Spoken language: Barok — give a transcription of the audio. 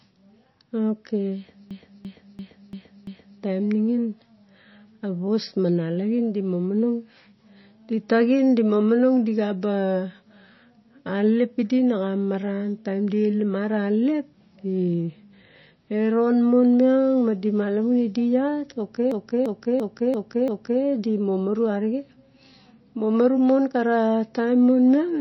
Taem ningin a vos ma nalaxin dimononeng di taxin dimononeng di xaba, alelepidi na xa mamaran. Team di marana alelep di eron mon miang, madi malamun idi iat, ok di momoru arixe, momoru mon kara taem mon miang